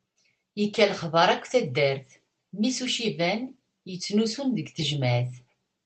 Yekka lexbar akk taddart, mmi-s n uciban yettnusun deg tejmeɛt.